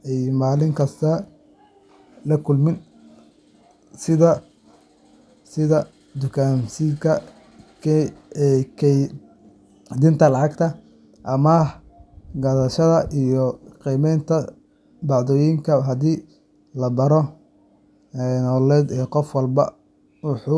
ay maalin kasta la kulmaan sida dukaameysiga, kaydinta lacag, amaah qaadashada, iyo qiimeynta badeecooyinka. Haddii la baro in dhaqaaluhu yahay qayb ka mid ah go’aamada nololeed ee qof walba, waxay